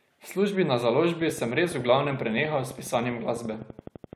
V službi na založbi sem res v glavnem prenehal s pisanjem glasbe.